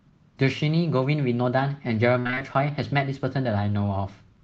Dhershini Govin Winodan and Jeremiah Choy has met this person that I know of